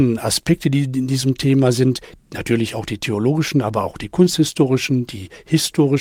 Aspekte, die in diesem Thema sind, natürlich auch die theologischen, aber auch die kunsthistorischen, die historischen